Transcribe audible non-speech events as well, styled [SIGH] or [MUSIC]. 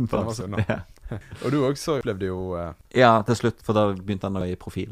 for var så [LAUGHS] og du også opplevde jo uh... Ja, til slutt. For da begynte han å i profil.